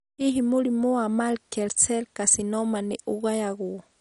Hihi mũrimũ wa Merkel cell carcinoma nĩ ũgayagũo?